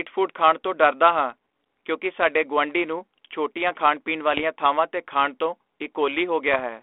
food ਖਾਣ ਤੋਂ ਡਰਦਾ ਹਾਂ ਕਿਉਂਕਿ ਸਾਡੇ ਗੁਆਂਢੀ ਨੂੰ ਛੋਟੀਆਂ ਖਾਣ ਪੀਣ ਵਾਲੀਆਂ ਥਾਵਾਂ 'ਤੇ ਖਾਣ ਤੋਂ ਈਕੋਲੀ ਹੋ ਗਿਆ ਹੈ